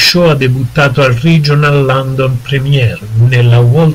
show ha debuttato al Regional London Premiere nella Walton